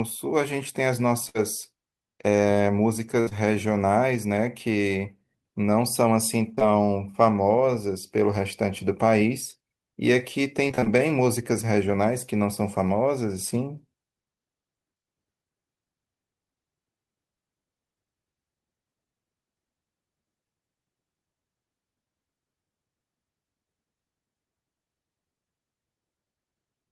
sul a gente tem as nossas é, músicas regionais, né, que não são assim tão famosas pelo restante do país. E aqui tem também músicas regionais que não são famosas, assim.